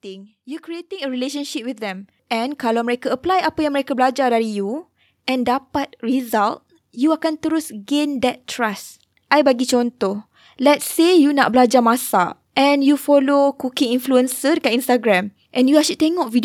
something, you creating a relationship with them. And kalau mereka apply apa yang mereka belajar dari you and dapat result, you akan terus gain that trust. I bagi contoh. Let's say you nak belajar masak and you follow cooking influencer dekat Instagram and you asyik tengok video